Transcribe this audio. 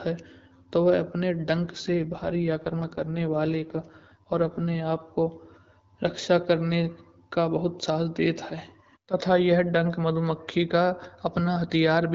है। तो वह अपने डंक से भारे आक्रमण करने का वाले का और अपने आपको रक्षा करने का बहुत साहस देत है। तथा यह डंक मधुमक्खी का अपना हथियार भी